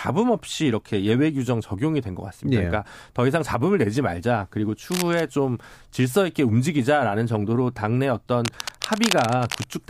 잡음 없이 이렇게 예외 규정 적용이 된 것 같습니다. 예. 그러니까 더 이상 잡음을 내지 말자. 그리고 추후에 좀 질서 있게 움직이자라는 정도로 당내 어떤 합의가 구축된